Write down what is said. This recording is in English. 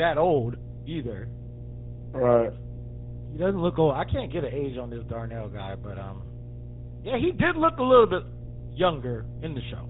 that old either. Right. He doesn't look old. I can't get an age on this Darnell guy, but um, yeah, he did look a little bit younger in the show.